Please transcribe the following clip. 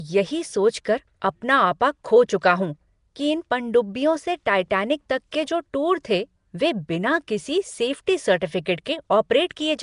यही सोचकर अपना आपा खो चुका हूँ कि इन पनडुब्बियों से टाइटैनिक तक के जो टूर थे वे बिना किसी सेफ्टी सर्टिफिकेट के ऑपरेट किए